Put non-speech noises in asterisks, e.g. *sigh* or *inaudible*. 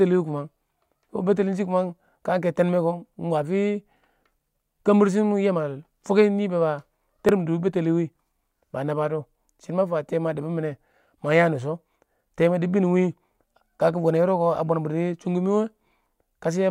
bettteli *unintelligible* wɪɪn bettele shɪ *unintelligible* kə keen tenme kɪ, iɪng wa fɪ a wɪɪn kambir shɪn wɪɪn ya ma fuken niba termin dɪ wɪɪn bɛttelɪ wɪɪn, ba naba dɪ shɪ dɔ ma tɛɛ mware a dubumin nɛ mang yam dɪ sho tɛɛ mwee dɪ bɪn wɪɪn kə kɪ wene yirsb kɪ, a bʊn bs dɪ dhunkumi wa? kashɪ dɪ